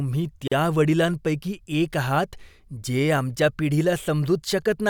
तुम्ही त्या वडिलांपैकी एक आहात जे आमच्या पिढीला समजूच शकत